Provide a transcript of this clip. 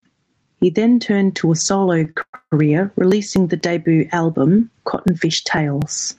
He then turned to a solo career, releasing the debut album, "Cottonfish Tales".